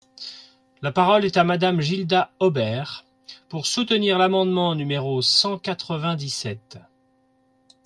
La parole est à Madame Gilda Hobert, pour soutenir l’amendement numéro cent quatre-vingt-dix-sept.